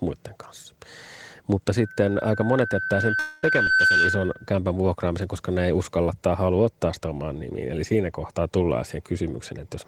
muiden kanssa. Mutta sitten aika monet jättää sen tekemättä sen ison kämpän vuokraamisen, koska ne ei uskalla tai halua ottaa sitä omaan nimiin. Eli siinä kohtaa tullaan siihen kysymykseen, että jos